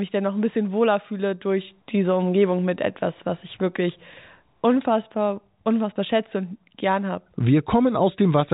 mich dann noch ein bisschen wohler fühle durch diese Umgebung mit etwas, was ich wirklich unfassbar, unfassbar schätze und gern habe. Wir kommen aus dem Wasser,